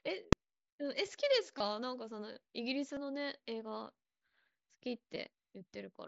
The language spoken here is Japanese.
え、うんえ、好きですかなんかその、イギリスのね、映画、好きって言ってるか